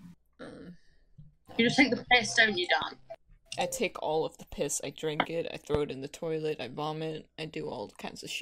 Um, you just take the piss, don't you, Dan? I take all of the piss. I drink it. I throw it in the toilet. I vomit. I do all kinds of shit